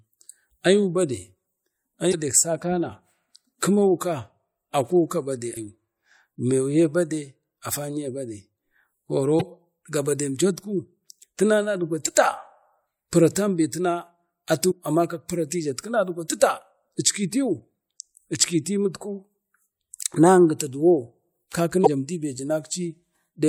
ayu bade, ayu badek sakana kimau ka akou ka bade ayu, mou ye bade afau ye bade koro gabademcho ku tina nadukwa tita pratan ben tinu amakam pira tija na dukwa tita ickituyu, ickituyu ilku nangita kakininjam dibe jinakci ne